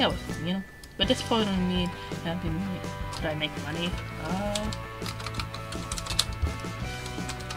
care of him, you know? But this photo mean nothing. Could I make money? Uh...